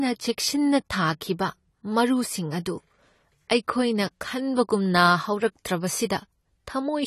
ꯆꯦꯛꯁꯤꯟꯅ ꯊꯥꯈꯤꯕ ꯃꯔꯨꯁꯤꯡ ꯑꯗꯨ ꯑꯩꯈꯣꯏꯅ ꯈꯟꯕꯒꯨꯝꯅ ꯍꯧꯔꯛꯇ꯭ꯔꯕꯁꯤꯗ ꯊꯃꯣꯏ